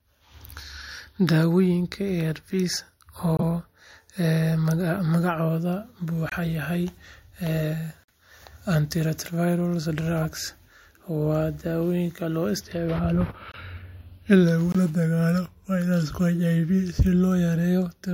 Daawooyinka ARVs oo magacooda buuxa yahay antiretroviral drugs waa daawooyin loo isticmaalo in lagula dagaallamo fayraska HIV si loo yareeyo